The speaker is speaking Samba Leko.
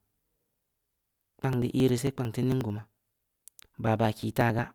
kpank dii iirii seh, kpank teu ninggumaa, baa-baa kii taa gaa.